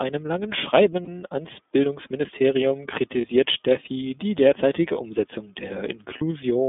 einem langen Schreiben ans Bildungsministerium kritisiert Steffi die derzeitige Umsetzung der Inklusion.